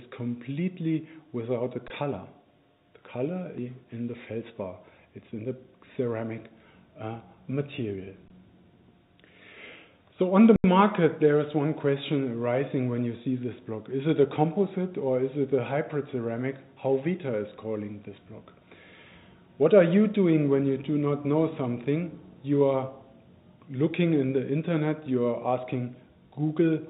completely without a color. The color in the feldspar. It's in the ceramic uh, material. So on the market, there is one question arising when you see this block. Is it a composite or is it a hybrid ceramic? How Vita is calling this block. What are you doing when you do not know something? You are looking in the internet, you are asking Google,